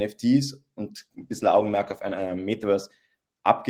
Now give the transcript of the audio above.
NFTs und ein bisschen Augenmerk auf ein äh, Metaverse